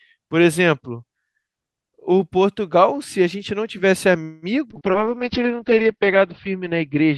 Por exemplo, o Portugal, se a gente não tivesse amigo, provavelmente ele não teria pegado firme na igreja